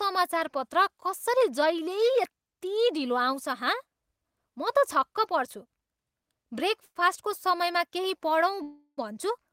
समाचारपत्र कसरी जहिल्यै यति ढिलो आउँछ, हँ? म त छक्क पर्छु। ब्रेकफास्टको समयमा केही पढौँ भन्छु,